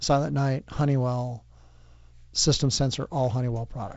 Silent Knight, Honeywell, System Sensor, all Honeywell product.